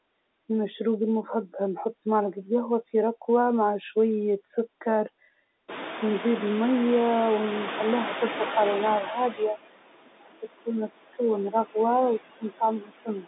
نديرها بإضافة ملعقة صغيرة بن تركي مع سكر حسب الرغبة ونخليها تغلي على نار هادية لين تفور.